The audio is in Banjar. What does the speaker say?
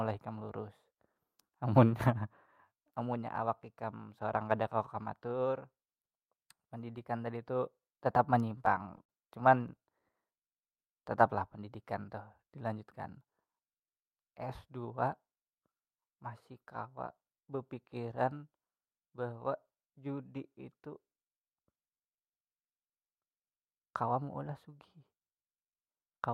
meolah ikam lurus, amunnya awak ikam sorang kada kawa kam atur pandidikan tadi tu tatap manyimpang cuman tetaplah pendidikan tuh dilanjutkan, s2 masih kawa bapikiran bahwa judi itu kawa meolah sugih kawa